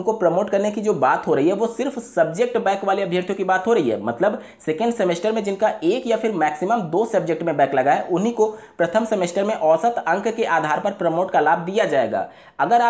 उनको प्रमोट करने की जो बात हो रही है वो सिर्फ सब्जेक्ट बैक वाले अभ्यर्थियों की बात हो रही है मतलब सेकेंड सेमेस्टर में जिनका एक या फिर मैक्सिमम दो सब्जेक्ट में बैक लगा है उन्हीं को प्रथम सेमेस्टर में औसत अंक के आधार पर प्रमोट का लाभ दिया जाएगा अगर